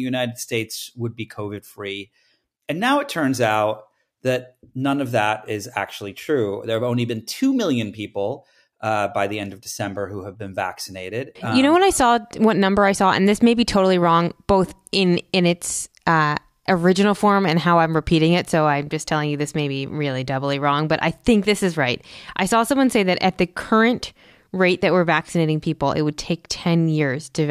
United States would be COVID free. And now it turns out that none of that is actually true. There have only been 2 million people uh, by the end of December who have been vaccinated. Um, you know um, what I saw, what number I saw, and this may be totally wrong, both in in its uh, original form and how I'm repeating it. So I'm just telling you this may be really doubly wrong, but I think this is right. I saw someone say that at the current rate that we're vaccinating people, it would take 10 years to